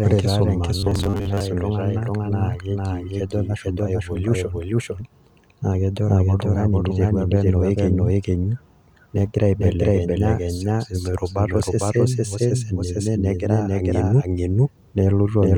Ore taa tenkisuma naisumitai iltung'anak, naa keji kejo ilashumpa evolution, naa kejo ore apa oltung'ani niterua apa enaa oekenyi, negira aibelekenya irubat osesen, osesen lenye negira ang'enu, nelotu